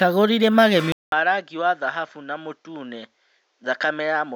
Tũacagũrire magemio ma-rangi wa thahabu na mũtune (thakame ya